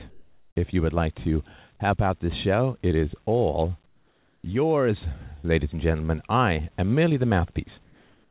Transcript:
if you would like to help out this show. It is all yours, ladies and gentlemen. I am merely the mouthpiece